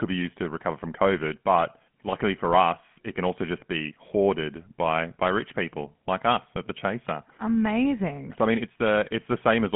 could be used to recover from COVID. But luckily for us, it can also just be hoarded by by rich people like us at the Chaser. Amazing. So I mean, it's the it's the same as